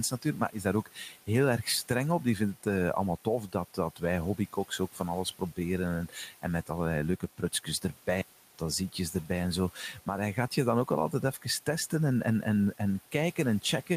natuurlijk, maar is daar ook heel erg streng op. Die vindt het eh, allemaal tof dat, dat wij hobbykoks ook van alles proberen en, en met allerlei leuke prutsjes erbij fantasietjes erbij en zo. Maar hij gaat je dan ook altijd even testen en, en, en, en kijken en checken